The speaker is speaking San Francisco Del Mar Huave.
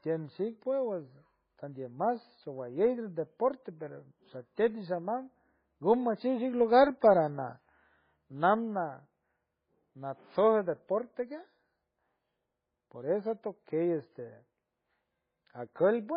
tiend shik pues wesh candie mas showalley deporte peru shated shamam gumash chik shik lugar taran na nanna natsoej deporte guiej por eso tokey este alcohol puej.